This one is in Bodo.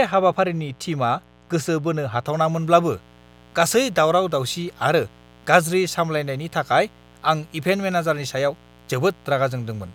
हाबाफारिनि थीमआ गोसो बोनो हाथावनामोनब्लाबो गासै दावराव-दावसि आरो गाज्रि सामलायनायनि थाखाय आं इभेन्ट मेनेजारनि सायाव जोबोद रागा जोंदोंमोन!